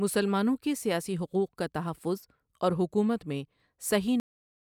مسلمانوں کے سیاسی حقوق کا تحفظ اور حکومت میں صحیح